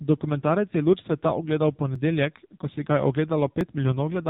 Dokumentarec je luč sveta ugledal v ponedeljek, ko si ga je ogledalo pet milijonov